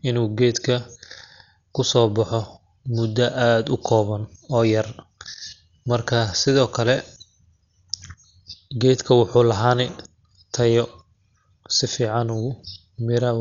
inuu geedka kusoo baxo muddo aad u kooban oo yar ,marka sidoo kale geedka waxuu lahaani tayo ,si fiicanuu mira